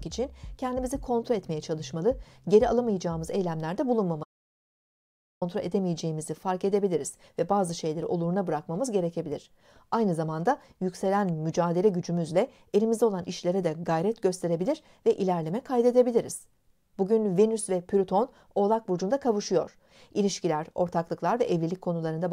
için kendimizi kontrol etmeye çalışmalı, geri alamayacağımız eylemlerde bulunmamalıyız. kontrol edemeyeceğimizi fark edebiliriz ve bazı şeyleri oluruna bırakmamız gerekebilir. Aynı zamanda yükselen mücadele gücümüzle elimizde olan işlere de gayret gösterebilir ve ilerleme gelişme kaydedebiliriz. Bugün Venüs ve Plüton Oğlak Burcu'nda kavuşuyor. İlişkiler, ortaklıklar ve evlilik konularında